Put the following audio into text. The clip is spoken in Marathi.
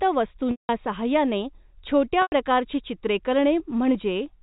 वस्तुंच्या साह्याने छोटया प्रकारची चित्रे करणे म्हणजे